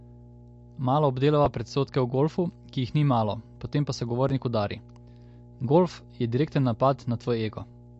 Malo obdelava predsodke o golfu, ki jih ni malo, potem pa sogovornik udari: 'Golf je direkten napad na tvoj ego.